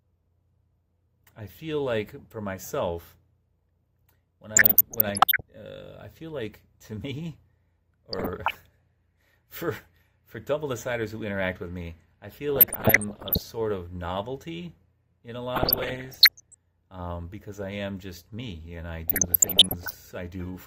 I feel like for myself, when I when I uh, I feel like to me, or for for double deciders who interact with me, I feel like I'm a sort of novelty in a lot of ways um, because I am just me and I do the things I do for